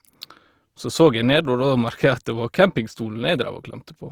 Så så jeg ned, og da merka jeg at det var campingstolen jeg dreiv og klemte på.